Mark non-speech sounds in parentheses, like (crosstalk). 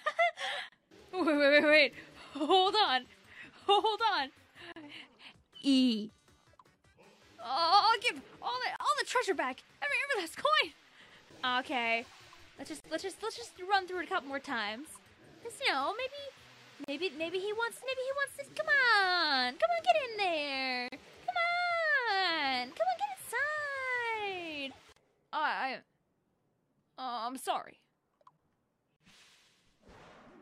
(laughs) wait, wait, wait, wait. Hold on. Hold on. E. Oh, I'll give all the all the treasure back. Every every last coin. Okay. Let's just let's just let's just run through it a couple more times. Cause you know, maybe maybe maybe he wants maybe he wants this come on! Come on, get in there! Come on! Come on, get inside! Oh, I uh, I'm sorry.